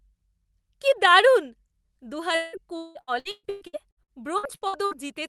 কি দারুণ! দুহাজার কুড়ি অলিম্পিকে ব্রোঞ্জ পদক জিতেছেন